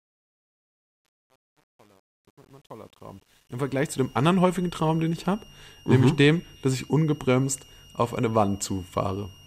kann. Das ist ein, immer ein toller, das war immer ein toller Traum. Im Vergleich zu dem anderen häufigen Traum, den ich habe, mhm. nämlich dem, dass ich ungebremst auf eine Wand zufahre.